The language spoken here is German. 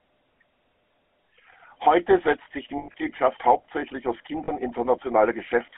Heute setzt sich die Mitgliedschaft hauptsächlich aus Kindern internationaler Geschäftsleute,